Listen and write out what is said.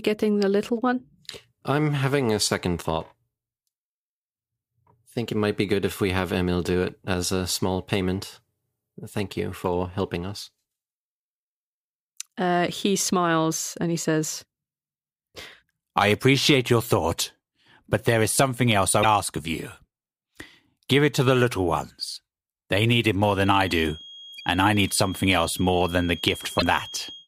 getting the little one? I'm having a second thought think it might be good if we have Emil do it as a small payment. Thank you for helping us. Uh, he smiles and he says, I appreciate your thought, but there is something else I ask of you. Give it to the little ones. They need it more than I do, and I need something else more than the gift from that.